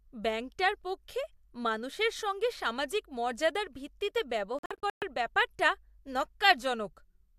ব্যাঙ্কটার পক্ষে মানুষের সঙ্গে সামাজিক মর্যাদার ভিত্তিতে ব্যবহার করার ব্যাপারটা ন্যক্কারজনক।